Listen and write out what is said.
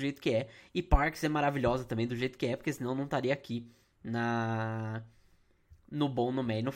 jeito que é. E Parks é maravilhosa também do jeito que é, porque senão não estaria aqui na no bom, no meio e no